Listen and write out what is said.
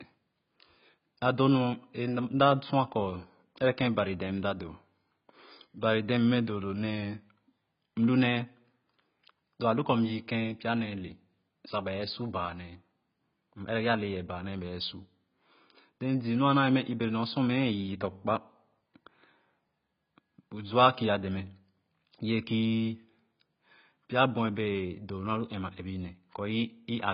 a donu naa sua kor ɛrɛ kèn Bari dem mda doo Bari dem mɛ doodoo nee mlunee loalu kor m yeekèn pya nee le sa baã su baa ne m ɛrɛ ge ale yeeh baa nee ba eeh su then ziinu ana wɛɛ mɛ ìbere nor sor mme yìì tɔ̃kpa bu zua kìì a deme ì yìì kìì pya bue doo nu a lu ɛm-ma-ɛp ìne kor ì